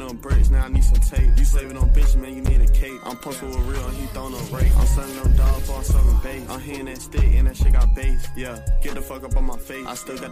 on bricks, now I need some tape. You saving on bitch, man, you need a cape. I'm posted with real, he throwing a rake. I'm selling them dogs for I'm face. I'm hearing that stick and that shit got bass. Yeah, get the fuck up on my face. I still got